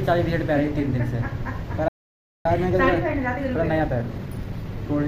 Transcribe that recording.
भी चालीस T shirt पहनी तीन दिन से पर आज मैं थोड़ा नया पहन लूँ थोड़ी